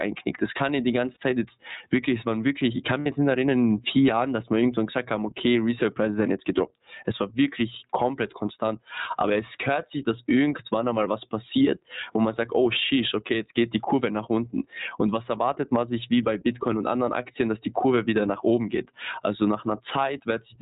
einknickt. Das kann ich die ganze Zeit jetzt wirklich, es waren wirklich, ich kann jetzt nicht erinnern, in vier Jahren, dass man irgendwann gesagt haben, okay, Resell-Preise sind jetzt gedroppt. Es war wirklich komplett konstant. Aber es gehört sich, dass irgendwann einmal was passiert, wo man sagt, oh shish, okay, jetzt geht die Kurve nach unten. Und was erwartet man sich wie bei Bitcoin und anderen Aktien, dass die Kurve wieder nach oben geht? Also nach einer Zeit wird sich